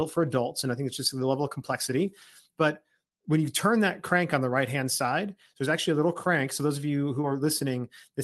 for adults and i think it's just the level of complexity but when you turn that crank on the right hand side there's actually a little crank so those of you who are listening this